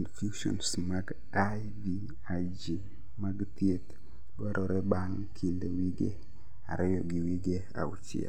Infusions mag IVIG mag thieth dwarore bang' kind wige ariyo gi wige auchiel